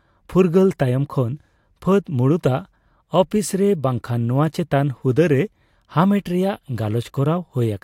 ᱯᱷᱩᱨᱜᱟᱹᱞ ᱛᱟᱭᱚᱢ ᱠᱷᱚᱱ ᱯᱷᱟᱹᱫᱽ ᱢᱩᱲᱩᱛ ᱟᱜ ᱟᱹᱯᱤᱥᱨᱮ ᱵᱟᱝᱠᱷᱟᱱ ᱱᱚᱣᱟ ᱪᱮᱛᱟᱱ ᱦᱩᱫᱟᱹᱨᱮ ᱦᱟᱢᱮᱴ ᱨᱮᱭᱟᱜ ᱜᱟᱞᱚᱪ ᱠᱚᱨᱟᱣ ᱦᱳᱭ